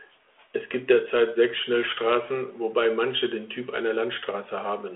Es gibt derzeit sechs Schnellstraßen, wobei manche den Typ einer Landstraße haben.